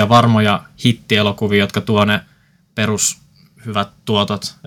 varmoja hittielokuvia, jotka tuo ne perushyvät tuotot.